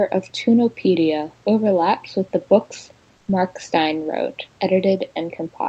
of Toonopedia overlaps with the books Markstein wrote, edited and